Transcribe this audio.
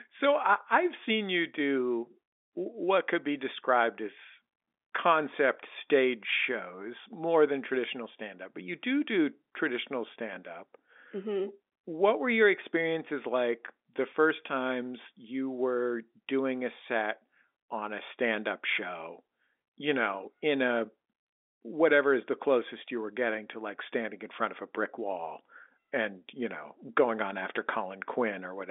So I, have seen you do what could be described as concept stage shows more than traditional stand up, but you do do traditional stand up. Mm-hmm. What were your experiences like the first times you were doing a set on a stand up show, you know, in a whatever is the closest you were getting to like standing in front of a brick wall and, you know, going on after Colin Quinn or